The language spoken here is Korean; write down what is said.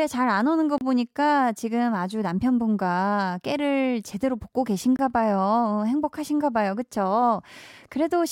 잘 안 오는 거 보니까 지금 아주 남편분과 깨를 제대로 볶고 계신가 봐요. 어, 행복하신가 봐요. 그쵸? 그래도